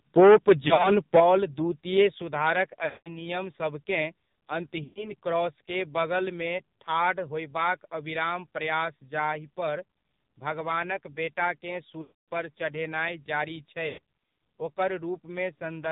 pope John Paul द्वितीय सुधारक अधिनियमसभकेँ अन्तहीन क्रॉसके बगलमे ठाढ़ होयबाक अविराम प्रयास जाहिपर भगवानक बेटाकेँ सूली पर चढ़ेनाइ जारी छै, ओकर रूपमे